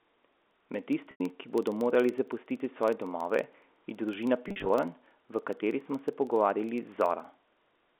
Med tistimi, ki bodo morali zapustiti svoje domove, je družina Pižorn, v kateri smo se pogovarjali z Zoro.